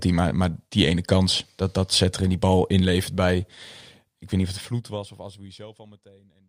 maar, maar die ene kans dat dat Zetter in die bal inlevert bij, ik weet niet of het vloed was of we zelf al meteen. En